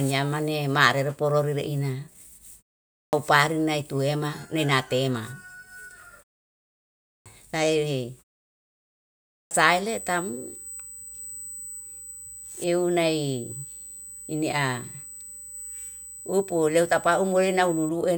ianyamane marere pororo reina mau paru nai tuema nei natema sae. sae le tam euw nai ine a upu lewu tapau mowena ululue